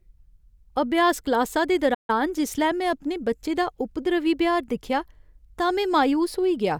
अभ्यास क्लासा दे दरान जिसलै में अपने बच्चे दा उपद्रवी ब्यहार दिक्खेआ तां में मायूस होई गेआ।